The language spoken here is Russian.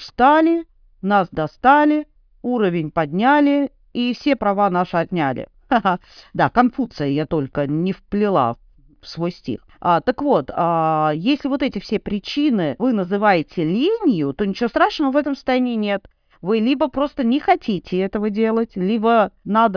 устали, нас достали, уровень подняли и все права наши отняли. Да, Конфуция я только не вплела в свой стих. А, так вот, а, если вот эти все причины вы называете ленью, то ничего страшного в этом состоянии нет. Вы либо просто не хотите этого делать, либо надо